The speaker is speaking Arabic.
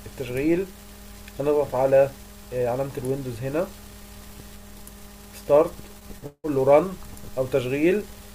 التشغيل هنضغط على آه، علامه الويندوز هنا ستارت ونقول له رن او تشغيل